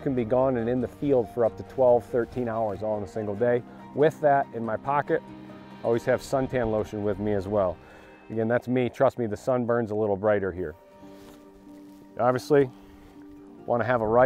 can be gone and in the field for up to 12, 13 hours all in a single day. With that in my pocket, I always have suntan lotion with me as well. Again, that's me. Trust me, the sun burns a little brighter here. Obviously, want to have a